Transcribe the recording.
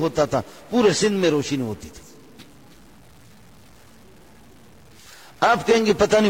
होता था पूरे सिंध में रोशनी होती थी आप कहेंगे पता नहीं